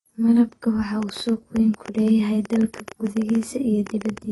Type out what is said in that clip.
Malabka waxa uu suuq weyn ku leeyahay dalka gudihiisa iyo dibadiisa.